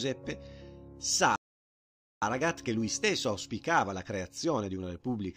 Giuseppe Saragat, che lui stesso auspicava la creazione di una repubblica